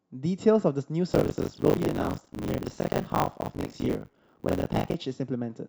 details of the new services will be announced near the second half of next year when the package is implemented